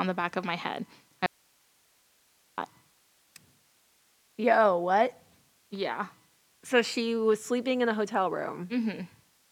on the back of my head. I that. Yo, what? Yeah. So she was sleeping in a hotel room. Mm-hmm.